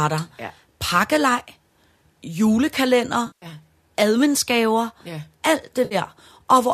ja. pakkelej, julekalender, ja. adventsgaver, ja. alt det der. Og hvor